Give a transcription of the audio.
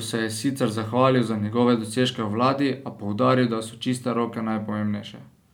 se je sicer zahvalil za njegove dosežke v vladi, a poudaril, da so čiste roke najpomembnejše.